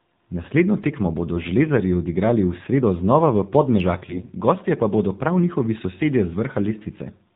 Naslednjo tekmo bodo železarji odigrali v sredo znova v Podmežakli, gostje pa bodo prav njihovi sosedje z vrha lestvice.